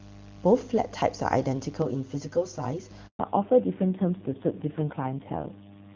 both flat types are identical in physical size but offer different terms to suit different clientele